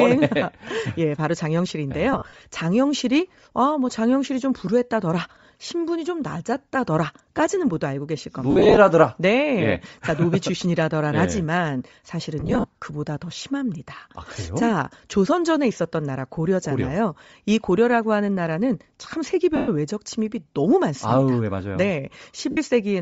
네. 예 바로 장영실인데요. 예. 장영실이, 아, 뭐 장영실이 좀 불우했다더라. 신분이 좀 낮았다더라까지는 모두 알고 계실 겁니다. 노예라더라. 네. 예. 자, 노비 출신이라더라 예. 네. 하지만 사실은요. 그보다 더 심합니다. 아, 자, 조선 전에 있었던 나라 고려잖아요. 고려. 이 고려라고 하는 나라는 참 세기별로 외적 침입이 너무 많습니다. 아우, 예, 맞아요. 네. 11세기에는